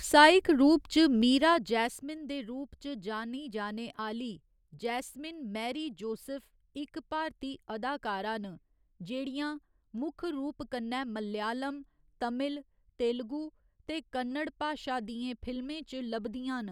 व्यावसायिक रूप च मीरा जैस्मिन दे रूप च जानी जाने आह्‌‌‌ली जैस्मिन मैरी जोसेफ इक भारती अदाकारा न, जेह्‌‌ड़ियां मुक्ख रूप कन्नै मलयालम, तमिल, तेलुगू ते कन्नड़ भाशा दियें फिल्में च लभदियां न।